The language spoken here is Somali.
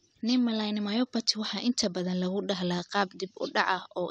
Nemaline myopathy waxaa inta badan lagu dhaxlaa qaab dib-u-dhac ah oo